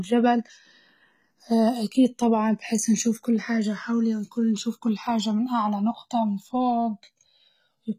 جبل أكيد طبعاً بحيس نشوف كل حاجة حولي ونكون نشوف كل حاجة من أعلى نقطة فوق،